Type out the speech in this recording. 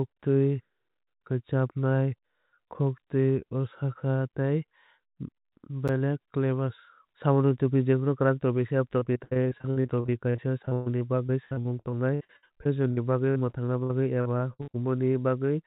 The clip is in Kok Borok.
khuktwi khukchapnai khuktwi ushanka tei balaclavas. Samungni topi jephru kwrak topi chef topi tei sengkrakni topi kaisa samungni bagwi samung tangnai. Fashion ni bagwi mwthangna bagwi eba hukumu ni bagwi